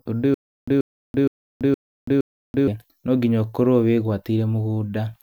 ũndũ no nginya ũkorwo wĩgwatĩire mũgũnda.